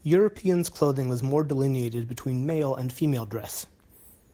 Europeans clothing was more delineated between male and female dress.